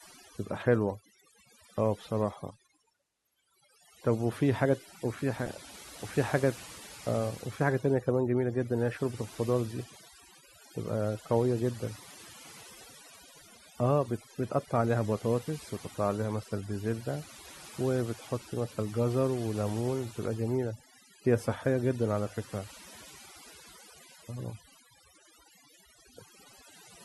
تبقى حلوة اه بصراحة طب وفي حاجة وفي حاجة وفي حاجة آه وفي حاجة تانية كمان جميلة جدا اللي هي شوربة الخضار دي تبقى قوية جدا اه بت... بتقطع عليها بطاطس وتقطع عليها مثلا بزلة وبتحط مثلا جزر وليمون بتبقى جميلة هي صحية جدا على فكرة اه